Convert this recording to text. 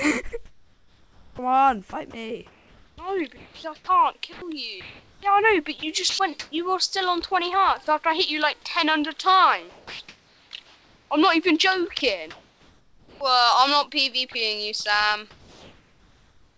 Come on, fight me. No, because I can't kill you. Yeah, I know, but you just went. You were still on 20 hearts after I hit you like 10 hundred times. I'm not even joking. You were. I'm not PvPing you, Sam. Did you?